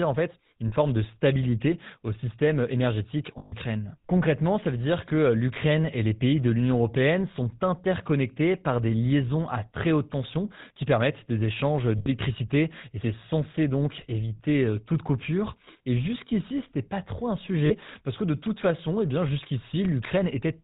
en fait une forme de stabilité au système énergétique en Ukraine. Concrètement, ça veut dire que l'Ukraine L'Ukraine et les pays de l'Union européenne sont interconnectés par des liaisons à très haute tension qui permettent des échanges d'électricité et c'est censé donc éviter euh, toute coupure. Et jusqu'ici, c'était pas trop un sujet parce que de toute façon, et eh bien jusqu'ici, l'Ukraine était